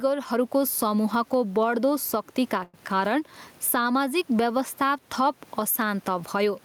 कारिगरहरूको समूहको बढ्दो शक्तिका कारण सामाजिक व्यवस्था थप अशान्त भयो,